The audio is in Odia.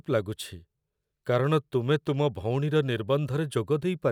ଲାଗୁଛି କାରଣ ତୁମେ ତୁମ ଭଉଣୀର ନିର୍ବନ୍ଧରେ ଯୋଗ